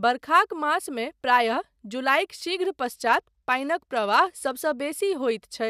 बरखाक मासमे प्रायः जुलाइक शीघ्र पश्चात पानिक प्रवाह सबसँ बेसी होइत छै।